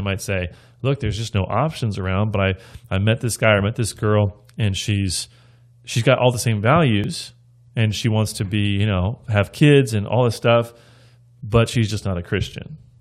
might say, "Look, there's just no options around." But I I met this guy or met this girl, and she's she's got all the same values, and she wants to be you know have kids and all this stuff, but she's just not a Christian.